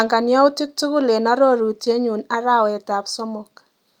Pangan yautik tukul eng arorutienyu arawetap somok.